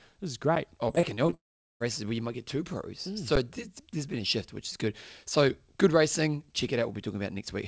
this is great. Oh, back in the old races where you might get two pros. Mm. So there's been a shift, which is good. So good racing. Check it out. We'll be talking about next week.